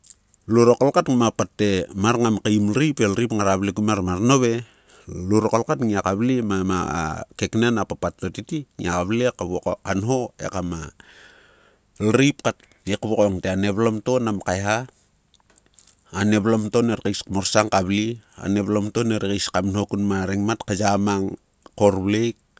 Lurokol kat ngma pat te, mar ngam kaim lreip, he lreip ngara vle kumer mar. Nove, lurokol kat ngia ka vle ma ma a keknen, a papat. To tete ngia vle ka nho ekam a, lreip kat e kvokon te a ne vlom to, a ne vlom to. a ne vlom to ner kais kmorsang ka vle, ane vlom to ner kais kam nho kun ma rengmat, kya mang kaorvlek